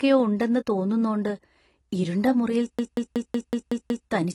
ഉണ്ടെന്ന് തോന്നുന്നോണ്ട് ഇരുണ്ട മുറിയിൽ